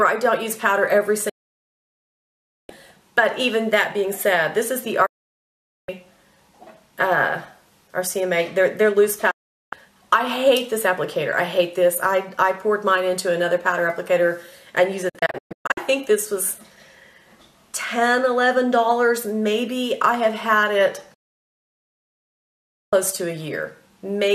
I don't use powder every single But even that being said, this is the uh, RCMA, they're, they're loose powder. I hate this applicator. I hate this. I, I poured mine into another powder applicator and use it that way. But I think this was 10 $11 maybe. I have had it, close to a year.